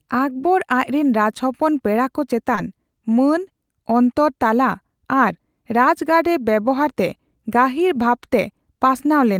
ᱟᱠᱵᱚᱨ ᱟᱪᱨᱮᱱ ᱨᱟᱡᱽᱦᱚᱯᱚᱱ ᱯᱮᱲᱟᱠᱚ ᱪᱮᱛᱟᱱ ᱢᱟᱹᱱ, ᱚᱱᱛᱚᱨ ᱛᱟᱞᱟ ᱟᱨ ᱨᱟᱡᱜᱟᱲᱨᱮ ᱵᱮᱣᱦᱟᱨᱛᱮ ᱜᱟᱹᱦᱤᱨ ᱵᱷᱟᱵᱛᱮ ᱯᱟᱥᱱᱟᱣ